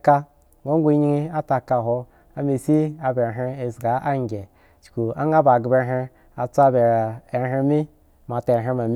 ka lo mi hi ba ahen zga aggie kuk aant ba hen a su ba ahen mi zga agyi a taa heen